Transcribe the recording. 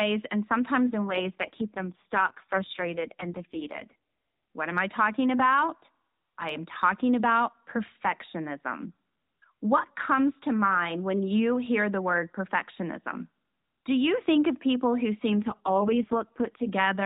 ways and sometimes in ways that keep them stuck, frustrated, and defeated. What am I talking about? I am talking about perfectionism. What comes to mind when you hear the word perfectionism? Do you think of people who seem to always look put together